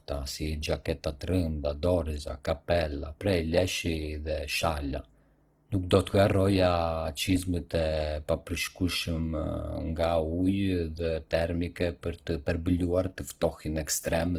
si xhaketa të rënda, doreza, kapela prej leshi dhe shalla. Nuk do të harroja çizme të papërshkueshme nga uji dhe termike për të përballuar të ftohtin ekstrem